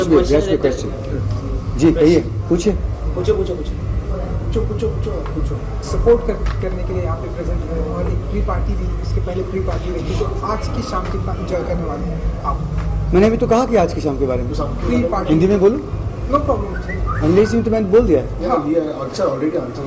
so me. That's the question. जी कहिए पूछिए पूछो पूछो पूछो पूछो पूछो पूछो पूछो सपोर्ट कर, करने के लिए यहाँ पे प्रेजेंट हुए और एक प्री पार्टी भी उसके पहले प्री पार्टी रही तो आज की शाम की इंजॉय करने वाले हैं आप मैंने अभी तो कहा कि आज की शाम के बारे में हिंदी में बोलूँ नो प्रॉब्लम अंडे सिंह तो मैंने बोल दिया या हाँ। ये अच्छा ऑलरेडी आंसर